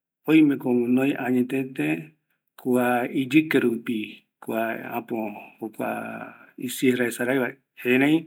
oimeko guinoi añetete kua iyɨke rupi kua apo i sierra esa raiva, erei